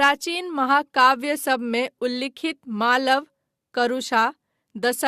प्राचीन महाकाव्यसभमे उल्लिखित मालव, करूषा,